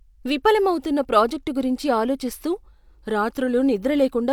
విఫలమౌతున్న project గురించి ఆలోచిస్తూ రాత్రులు నిద్రలేకుండా